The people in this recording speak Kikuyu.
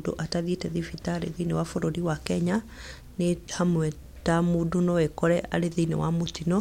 mũndũ atathiĩte thibitarĩ thĩinĩ wa bũrũri wa Kenya nĩ hamwe ta mũndũ no ekore arĩ thĩinĩ wa mũtino,